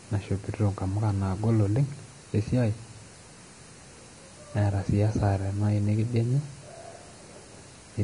naishopito nkamuka naagol oleng esiai neeta sii esaa tena aina ekedianye